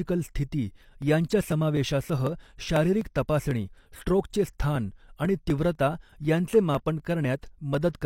स्थिती यांच्या समावेशासह शारीरिक तपासणी, स्ट्रोकचे स्थान आणि तीव्रता यांचे मापन करण्यात मदत